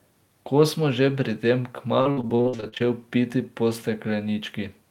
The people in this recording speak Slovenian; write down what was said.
Ko smo že pri tem, kmalu bom začel piti po steklenički.